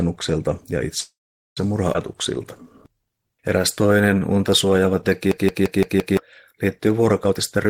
masennukselta ja itsemurha-ajatuksilta. Eräs toinen unta suojaava tekijä liittyy vuorokautisten